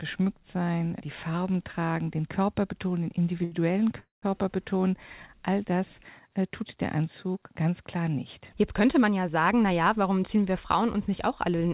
Geschmücktsein, die Farben tragen, den Körper betonen, den individuellen Körper betonen, all das äh, tut der Anzug ganz klar nicht. Jetzt könnte man ja sagen, na ja, warum ziehen wir Frauen uns nicht auch alle den